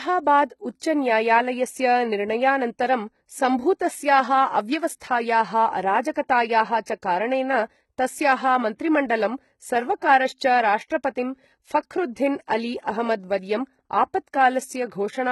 अलाहाबाद् उच्चन्यायालयस्य निर्णयानन्तरं सम्भूतस्याः अव्यवस्थायाः, अराजकतायाः च कारणेन, तस्याः मन्त्रिमण्डलं, सर्वकारश्च राष्ट्रपतिं ऴख्रुद्दीन् अली अहमद् वर्यम् आपत्कालस्य घोषणां